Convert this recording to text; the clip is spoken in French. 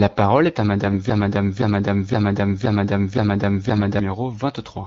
La parole est à Madame numéro vingt-trois.